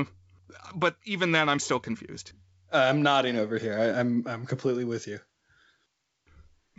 but even then I'm still confused. I'm nodding over here. I, I'm I'm completely with you.